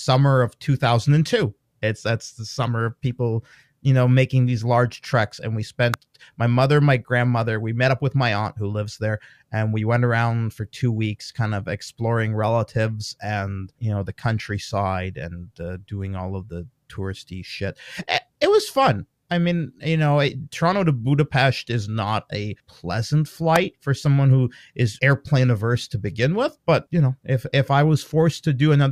summer of 2002. It's that's the summer of people, you know, making these large treks. And we spent my mother, my grandmother. We met up with my aunt who lives there, and we went around for two weeks, kind of exploring relatives and you know the countryside and uh, doing all of the touristy shit. Eh, it was fun. I mean, you know, it, Toronto to Budapest is not a pleasant flight for someone who is airplane averse to begin with. But you know, if if I was forced to do another